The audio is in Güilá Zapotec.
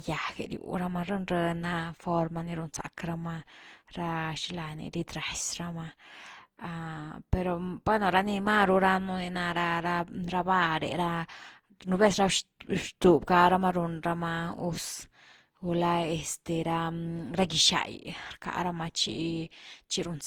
gyag’e riu rama, reny-reny na forma ni run zack rama ra xilani lat razy rama pero ra ni más ru ran nú ni ná ra’ ra barr’e ra, nú vez ra xbtuby garama run ramá gus gulá este ra gixá gyrcá rama chi-chi run